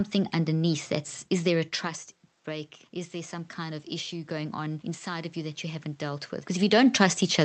something underneath that's, is there a trust break? Is there some kind of issue going on inside of you that you haven't dealt with? Because if you don't trust each